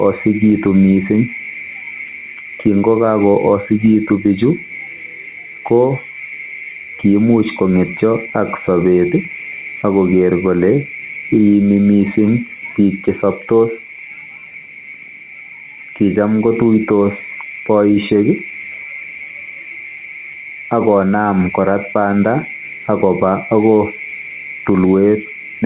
mising. Kingokakoosikitu bichu ko kiimuch kong'etyo ak sobet akoker kole iimi mising bik chesaptos. Kicham kotuitos boisiek akonam korat banda akoba akoi tulwet